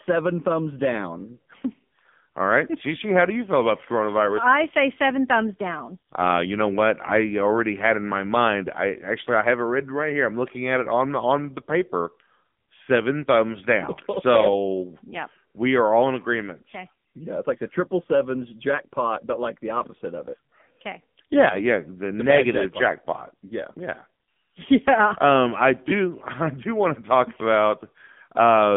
seven thumbs down. All right. Shishi, how do you feel about the coronavirus? I say seven thumbs down. Uh, you know what? I already had in my mind. I actually I have it written right here. I'm looking at it on the on the paper. Seven thumbs down. so yep. we are all in agreement. Okay. Yeah, it's like the triple sevens jackpot, but like the opposite of it. Okay. Yeah, yeah. The, the negative jackpot. jackpot. Yeah. Yeah. Yeah. Um, I do I do want to talk about uh